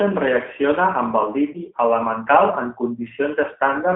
reacciona amb el liti elemental en condicions estàndard